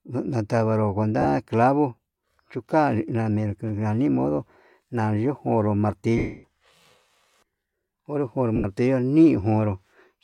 kuendavaro, kuenta clavo chuka nani nani modo nayii onro martillo onro jo'ó martillo niujonró,